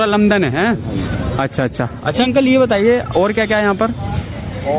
London है, है? अच्छा अच्छा अच्छा अंकल ये बताइए और क्या क्या है यहाँ पर